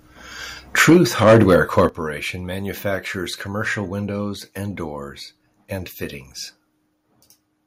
Truth Hardware corporation manufactures commercial window and doors, and fittings.